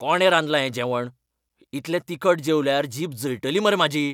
कोणें रांदलां हें जेवण? इतलें तिखट जेवल्यार जीब जळटली मरे म्हाजी.